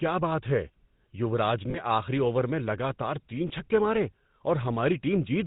کیا بات ہے! یوراج نے آخری اوور میں لگاتار تین چھکے مارے اور ہماری ٹیم جیت